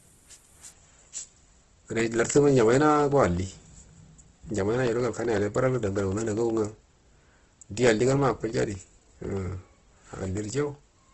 re larturu njamaina go alli njamaina yudo gal kanaiyalai bural du an galagu nanagagu nga al alliganma akulyari um alliru jan